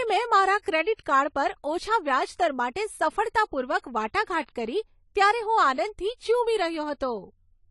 મેં મારા credit card પર ઓછા વ્યાજ દર માટે સફળતાપૂર્વક વાટાઘાટ કરી, ત્યારે હું આનંદથી ઝૂમી રહ્યો હતો.